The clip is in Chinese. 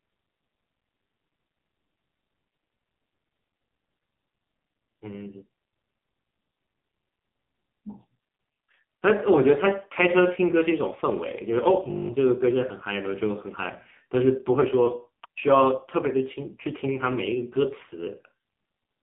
嗯但我觉得他开车听歌是一种氛围，就是哦，你这个歌现在很嗨呢，就很嗨，但是不会说需要特别的听去听它每一个歌词。